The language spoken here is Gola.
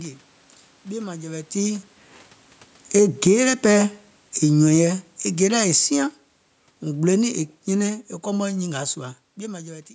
nyingè, e ɓìèmaŋjɛ̀wɛ̀ tii, e gèeɛ̀ pɛɛ è nyùɔ̀ìŋ yɛi, e gèeɛ̀ lɛ̀ è siaŋ, mùŋ gbìlè niìŋ è nyɛnɛŋ e kɔɔ mɔ̀ɛ̀ e nyìngȧȧ sùà, ɓìèmȧŋjɛ̀wɛ̀ tii,